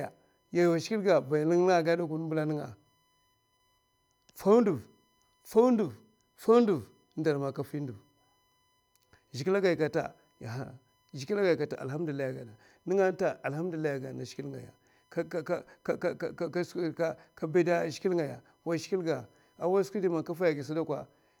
yawa a zhigilè ga gaya linlinga a gada na mbèla mna ka fau nduv fau nduv, zhigilè a gay kata zhigilè agay kata allahamdillahi aka gayna allahamdillahi nènga ata aka gayna a zhigilè ka bèd zhigilè ngaya wa zhigilè skwi man ka vaya gid sè dakwa